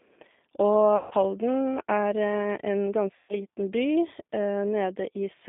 Og Halden er en ganske liten by nede i